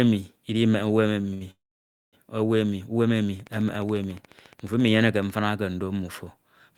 emi idimehe owu emi, uwem enu emehe owu emi, mnufo iminyeneke mfina ke ndo mmufo,